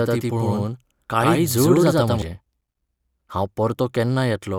येता ती पळोवन काळीज जड जाता म्हजें. हांव परतो केन्ना येतलो